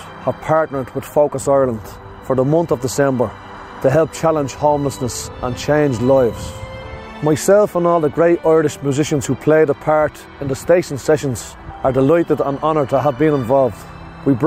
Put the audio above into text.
have partnered with Focus Ireland for the month of December to help challenge homelessness and change lives. Myself and all the great Irish musicians who played a part in the station sessions are delighted and honoured to have been involved. We